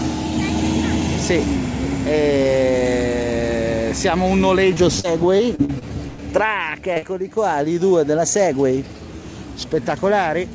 sì e... siamo un noleggio segway track eccoli qua lì due della segway spettacolari